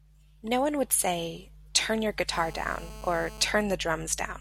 No one would say, "Turn your guitar down," or, "Turn the drums down.